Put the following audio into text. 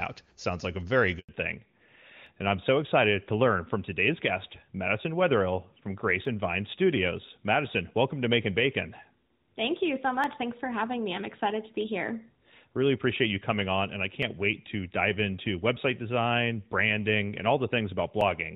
Sounds like a very good thing. And I'm so excited to learn from today's guest, Madison Wetherill from Grace and Vine Studios. Madison, welcome to Making Bacon. Thank you so much. Thanks for having me. I'm excited to be here. Really appreciate you coming on, and I can't wait to dive into website design, branding, and all the things about blogging.